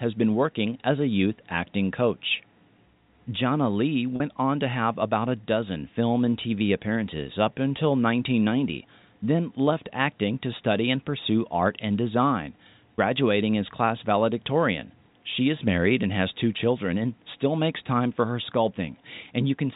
has been working as a youth acting coach. Jonna Lee went on to have about a dozen film and TV appearances up until 1990, then left acting to study and pursue art and design, graduating as class valedictorian. She is married and has two children and still makes time for her sculpting, and you can